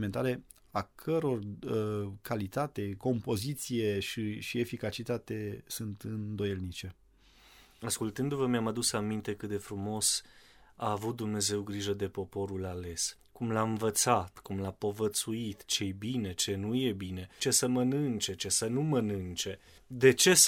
alimentare a căror uh, calitate, compoziție și, și eficacitate sunt îndoielnice. Ascultându-vă mi-am adus aminte cât de frumos a avut Dumnezeu grijă de poporul ales cum l-a învățat, cum l-a povățuit, ce-i bine, ce nu e bine, ce să mănânce, ce să nu mănânce, de ce să